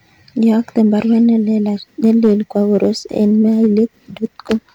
Iyokten baruet nelelach kwo Koros en mailit dot com